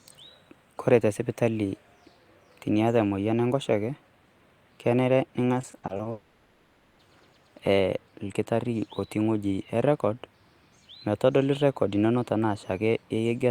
Ore te sipitali teniata emoyian Enkoshoke, kenare ning'asa alo olkitarri otii wueji errekod metodoli errekod inono tenaa oshiake egira